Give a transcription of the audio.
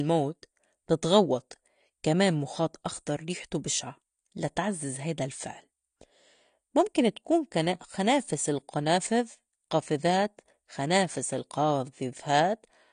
بالموت بتتغوّط كمان مُخاط أخضر ريحته بشعة لتعزّز هيدا الفعل مُمكن تكون ك خنافس القنافذ القافذات خنافس القافذات